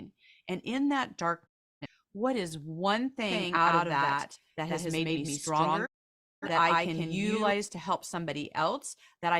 and in that darkness what is one thing out of that that has made me stronger I can utilize to help somebody else, that I